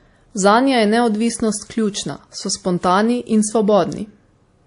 Zanje je neodvisnost ključna, so spontani in svobodni.